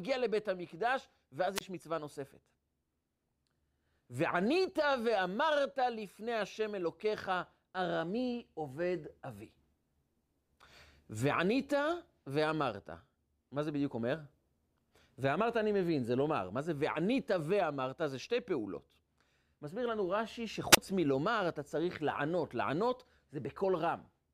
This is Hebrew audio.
מגיע לבית המקדש, ואז יש מצווה נוספת. וענית ואמרת לפני השם אלוקיך, ארמי עובד אבי. וענית ואמרת. מה זה בדיוק אומר? ואמרת, אני מבין, זה לומר. מה זה וענית ואמרת? זה שתי פעולות. מסביר לנו רש"י שחוץ מלומר, אתה צריך לענות. לענות זה בקול רם.